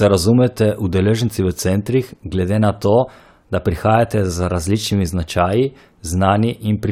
se razumete udeleženci v centrih, glede na to, da prihajate z različnimi značaji, znanji in